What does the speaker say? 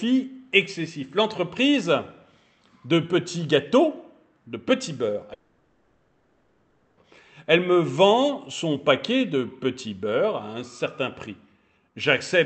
excessif L'entreprise de petits gâteaux, de petits beurres. Allez, elle me vend son paquet de petits beurre à un certain prix. J'accepte